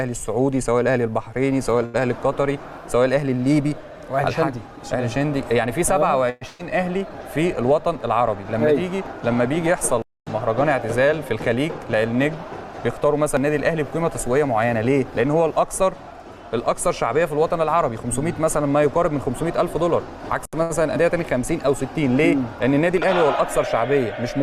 الاهلي السعودي سواء الاهلي البحريني سواء الاهلي القطري سواء الاهلي الليبي واهلي شندي اهلي شندي يعني في 27 اهلي في الوطن العربي لما أيوه. تيجي لما بيجي يحصل مهرجان اعتزال في الخليج للنجم بيختاروا مثلا النادي الاهلي بقيمه تسويقيه معينه ليه؟ لان هو الاكثر الاكثر شعبيه في الوطن العربي 500 مثلا ما يقارب من 500 الف دولار عكس مثلا انديه ثانيه 50 او 60 ليه مم. لان النادي الاهلي هو الاكثر شعبيه مش